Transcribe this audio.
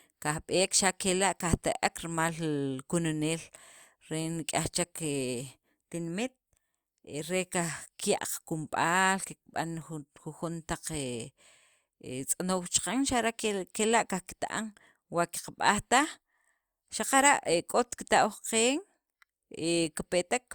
kajb'eek xa' kela' kajta'ek rimal kununeel re jun nik'yaj chek tinimet, re kikya' qakunb'al kikb'an jujon taq he tz'onoow chaqan xa' re ke kela' qajkita'an, wa qaqb'aj taj, xaqara' k'ot kita'w qeen, he kipetek,